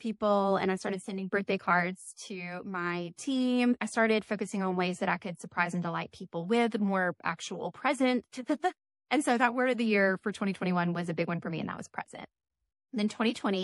people and I started sending birthday cards to my team. I started focusing on ways that I could surprise and delight people with more actual present. and so that word of the year for 2021 was a big one for me, and that was present. And then 2020,